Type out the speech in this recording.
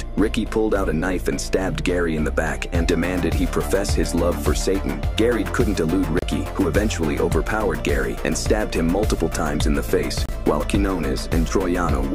Ricky pulled out a knife and stabbed Gary in the back and demanded he profess his love for Satan. Gary couldn't elude Ricky, who eventually overpowered Gary and stabbed him multiple times in the face, while Quinones and Troiano